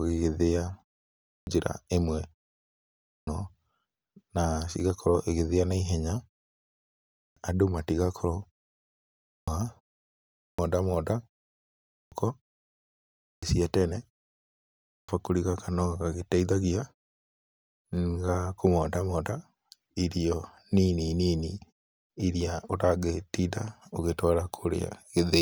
gĩgĩthĩa njĩra ĩmwe mũno, na ĩgakorwo ĩgĩthĩa na ihenya andũ matigakorwo makĩnoga makĩmondamonda guoko cia tene. kabakũri gaka no gagĩteithagia, nĩ gakũmondamonda irio nini nini iria ũtangĩtinda ũgĩtwara kũrĩa